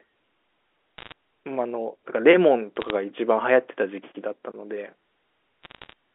まあ、あの、だからレモンとかが一番流行ってた時期だったので、